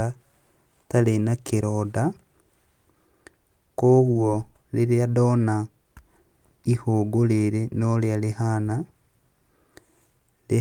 ta rĩna kĩronda, kuoguo rĩrĩa ndona ihũngũ rĩrĩ na ũrĩa rĩhana,